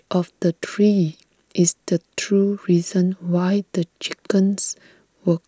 of the three is the true reason why the chickens were